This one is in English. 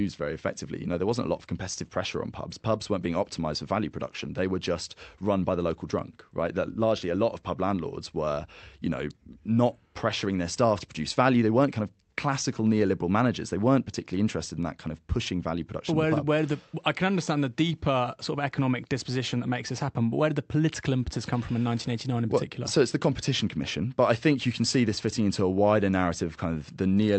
used very effectively. You know, there wasn't a lot of competitive pressure on pubs. Pubs weren't being optimized for value production; they were just run by the local drunk, right? That largely a lot of pub landlords were, you know, not pressuring their staff to produce value. They weren't kind of classical neoliberal managers. They weren't particularly interested in that kind of pushing value production. Where, where the I can understand the deeper sort of economic disposition that makes this happen, but where did the political impetus come from in 1989 in well, particular? So it's the Competition Commission, but I think you can see this fitting into a wider narrative of kind of the